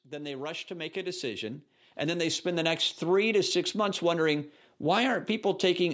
then they rush to make a decision, and then they spend the next 3 to 6 months wondering why aren't people taking